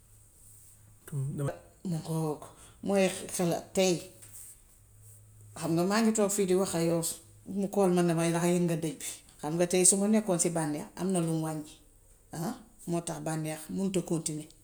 tay, xam nga maa ngi toog fii di wax ak yaw mu call ma ni ma ni ma ndax yëg nga dëj bi. Xam nga su ma nekkoon si bànneex, am na lum wàññi. Moo tax bànneex munta kontine